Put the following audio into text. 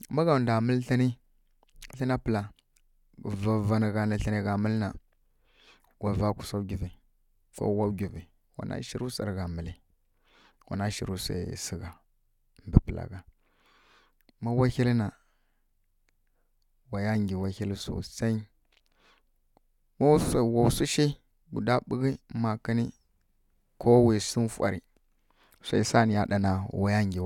má ndwa mǝlǝ thlǝnǝ thlǝna pǝla vava nǝ gha nǝ thlǝnai gha mǝlǝ na wa va kusa nggyivǝ ko wa nggyivǝ wana shirǝ swarǝ gha mǝlǝ. Wana shirǝ swai sǝ gha mbǝ pǝla gha. Má wahilǝ na wa ya nggyi wahilǝ sosai wa swi shi guda ɓukǝ guda makǝnǝ ko wi sǝ nfwarǝ swai sa nǝya ɗana wa ya nggyi